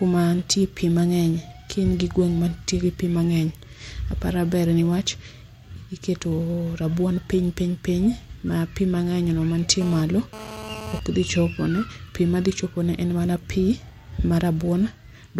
kuma nitie pi mang'eny. Ki in gi gweng' ma nitiere pi mang'eny, apara ber niwach iketo rabuon piny piny piny ma pi mang'eny no manitie malo ok dhi chopo ne. Pi madhi chopone en mana pi ma rabuon